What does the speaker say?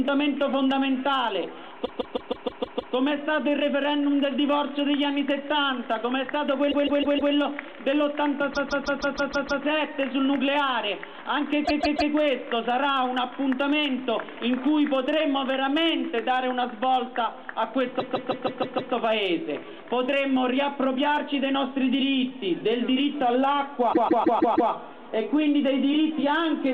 appuntamento fondamentale com'è stato il referendum del divorzio degli anni 70, com'è stato quello dell'87 sul nucleare, anche questo sarà un appuntamento in cui potremmo veramente dare una svolta a questo Paese, potremmo riappropriarci dei nostri diritti, del diritto all'acqua e quindi dei diritti anche